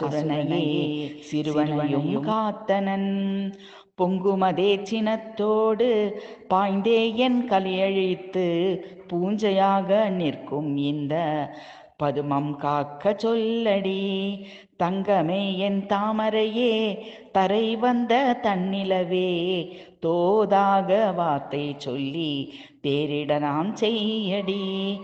அசுரனையே சிறுவனையும் காத்தனன் பொங்குமதே சினத்தோடு பாய்ந்தே என் கலியழித்து பூஞ்சையாக நிற்கும் இந்த பதுமம் காக்க சொல்லடி தங்கமே என் தாமரையே தரை வந்த தன்னிலவே தோதாக வார்த்தை சொல்லி தேரிட நாம் செய்யடி